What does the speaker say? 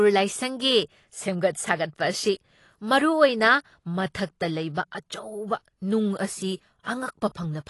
ꯂꯥꯏꯁꯪꯒꯤ ꯁꯦꯝꯒꯠ ꯁꯥꯒꯠꯄ ꯑꯁꯤ, ꯃꯔꯨꯑꯣꯏꯅ ꯃꯊꯛꯇ ꯂꯩꯕ ꯑꯆꯧꯕ ꯅꯨꯡ ꯑꯁꯤ ꯑꯉꯛꯄ ꯐꯪꯅ